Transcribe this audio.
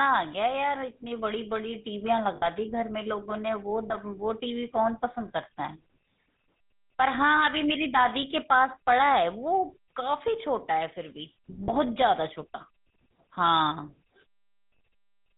आ गया यार इतनी बड़ी बड़ी टीवियां लगा दी घर में लोगों ने वो डब, वो टीवी कौन पसंद करता है पर हाँ अभी मेरी दादी के पास पड़ा है वो काफी छोटा है फिर भी बहुत ज्यादा छोटा हाँ